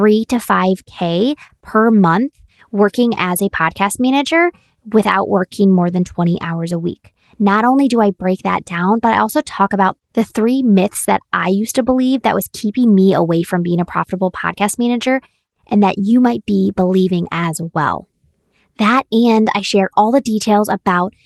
three to 5K per month working as a podcast manager without working more than 20 hours a week not only do I break that down, but I also talk about the three myths that I used to believe that was keeping me away from being a profitable podcast manager and that you might be believing as well. That and I share all the details about